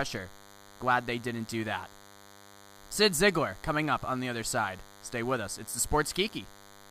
pressure. Glad they didn't do that. Cyd Zeigler coming up on the other side. Stay with us. It's the Sports Kiki.